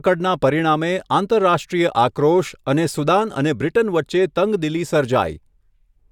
ધરપકડના પરિણામે આંતરરાષ્ટ્રીય આક્રોશ અને સુદાન અને બ્રિટન વચ્ચે તંગદિલી સર્જાઈ.